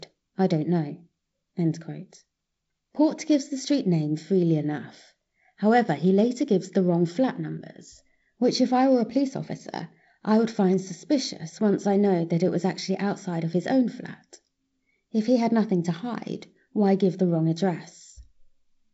I don't know. Port gives the street name freely enough. However, he later gives the wrong flat numbers, which, if I were a police officer, I would find suspicious once I know that it was actually outside of his own flat. If he had nothing to hide, why give the wrong address?